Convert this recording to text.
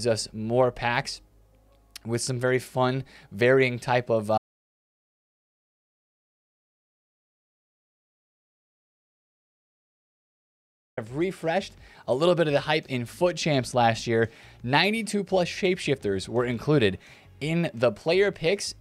us more packs with some very fun, varying type of uh, of refreshed a little bit of the hype in FUT Champs last year. 92 plus shapeshifters were included in the player picks